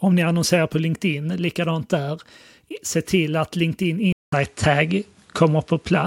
Om ni annonserar på LinkedIn, likadant där. Se till att LinkedIn Insight Tag kommer på